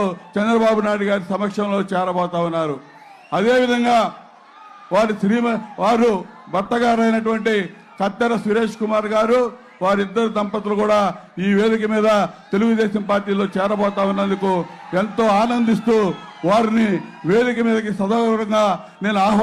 చంద్రబాబు నాయుడు గారి సమక్షంలో చేరబోతా ఉన్నారు అదేవిధంగా వారి శ్రీమ వారు భర్త గారైనటువంటి కత్తెర సురేష్ కుమార్ గారు వారిద్దరు దంపతులు కూడా ఈ వేదిక మీద తెలుగుదేశం పార్టీలో చేరబోతా ఉన్నందుకు ఎంతో ఆనందిస్తూ వారిని వేదిక మీదకి సదౌరంగా నేను